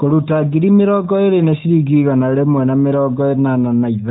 Kũruta ngiri mĩrongo ĩrĩ nĩ ciringi igana rĩmwe na mĩrongo ĩnana na